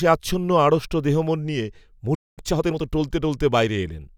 আচ্ছন্ন আড়ষ্ট দেহমন নিয়ে, মূর্ছাহতের মতো টলতে টলতে বাইরে এলেন